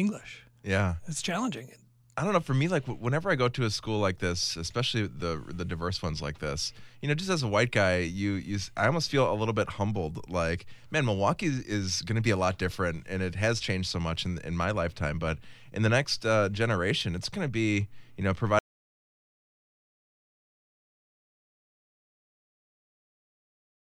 English. Yeah, it's challenging. I don't know. For me, like whenever I go to a school like this, especially the the diverse ones like this, you know, just as a white guy, you you I almost feel a little bit humbled. Like, man, Milwaukee is going to be a lot different, and it has changed so much in in my lifetime. But in the next uh, generation, it's going to be you know, providing